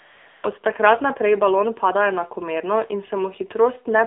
Od takrat naprej balon pada enakomerno in se mu hitrost ne